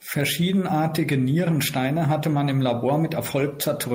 Verschiedenartige Nierensteine hatte man im Labor mit Erfolg